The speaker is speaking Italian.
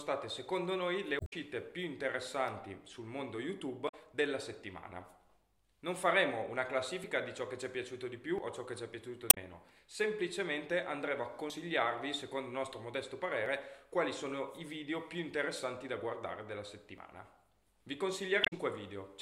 state secondo noi le uscite più interessanti sul mondo YouTube della settimana. Non faremo una classifica di ciò che ci è piaciuto di più o ciò che ci è piaciuto meno, semplicemente andremo a consigliarvi, secondo il nostro modesto parere, quali sono i video più interessanti da guardare della settimana. Vi consiglieremo 5 video,